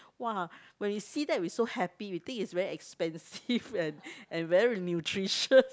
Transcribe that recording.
!wah! when we see that we so happy we think it's very expensive and very nutritious